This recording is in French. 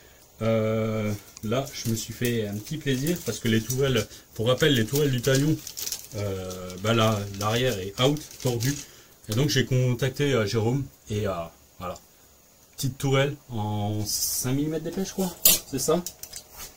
euh, là, je me suis fait un petit plaisir parce que les tourelles, pour rappel, les tourelles du taillon, euh, bah l'arrière est out, tordu. Et donc j'ai contacté euh, Jérôme et voilà, petite tourelle en 5 mm d'épais, je crois, c'est ça